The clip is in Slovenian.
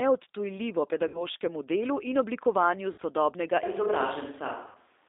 neodtujljivo pedagoškemu delu in oblikovanju sodobnega izobraženca.